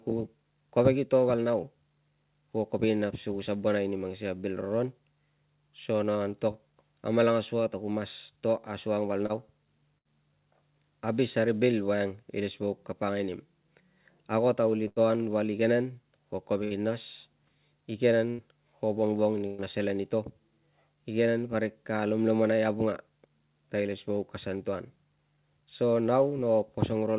kuo kovek i to val nau, kuo kovek i nap si ku sabonai ni mang sikei a bil roron. So no antok amalangas ua ta ku mas to asuang val nau. Abis a ri bil voiang ilesvauk ka pakangai nim. Ago ta uli to an val igenen ko kovek i nas, igenen ko vongvong ni kana selen i to, igenen parik ka lomlomonai avunga ta iles vauk ka san to. So nau no posong ro